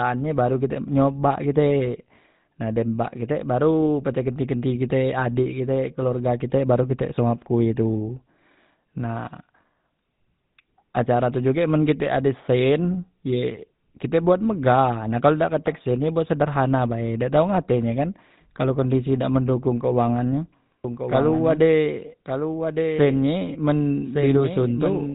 nye baru kite nyuap bak kite nah dem bak kite baru pete genti genti adek kite keluarga kite baru kite suap kue tu nah acara tu juge men kite ade sen ye kite buat megah kalu dak tek sen ye kite buat sederhana bae dak tau ngate nye kan kalu kondisi dak mendukung keuangan nyo kalu ade sen nye men di doson tu.